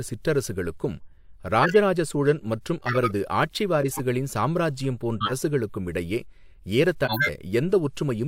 சிற்றரசுகளுக்கும் ராஜராஜ சோழன் மற்றும் அவரது ஆட்சிவாரிசுகளின் சாம்ராஜ்யம் போன்ற அரசுகளுக்கும் இடையே ஏறத்தாழ எந்த ஒற்றுமையும்